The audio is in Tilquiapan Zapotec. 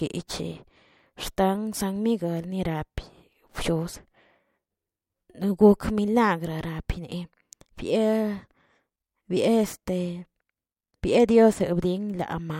nkich xtan san miguel mirapie, bshozə gpk milagrara pinee bie- biye este bie diosan binlo